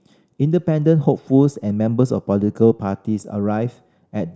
independent hopefuls and members of political parties arrived at